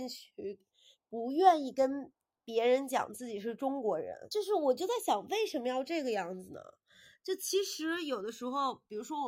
意去，不愿意跟别人讲自己是中国人。就是我就在想，为什么要这个样子呢？就其实有的时候，比如说我